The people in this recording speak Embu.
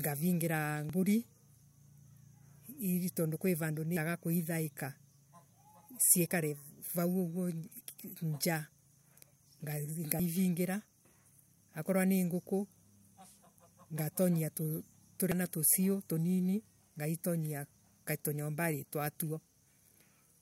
ngavingira mburi. tondu kwi vandu ni ecaga kuithaeka. ciekare vau uguo nja. ngathie ngaivingira akorwo ni nguku. ngatonyia turia twana tucio tunini ngaitonyia tunyombari twa twuo.